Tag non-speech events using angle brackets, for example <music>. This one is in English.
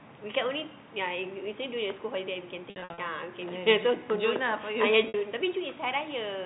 we can only ya in usually during the school holiday we can take ya we can just <laughs> ah ya June tetapi June is Hari-Raya